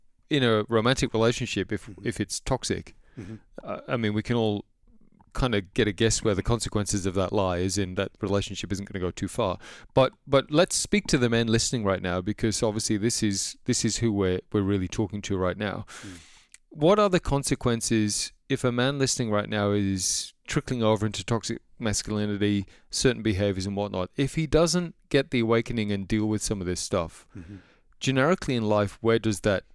in a romantic relationship, if mm-hmm. if it's toxic, mm-hmm. uh, I mean, we can all kind of get a guess where the consequences of that lie is in that relationship isn't going to go too far but but let's speak to the men listening right now because obviously this is this is who we're we're really talking to right now mm. What are the consequences if a man listening right now is trickling over into toxic masculinity, certain behaviors and whatnot, if he doesn't get the awakening and deal with some of this stuff, mm-hmm. generically in life, where does that